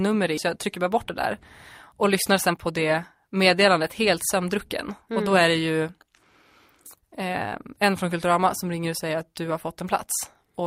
nummer ringer så jag trycker bara bort det där. Och lyssnar sen på det meddelandet helt sömndrucken. Mm. Och då mm. är det ju eh, en från Kulturama som ringer och säger att du har fått en plats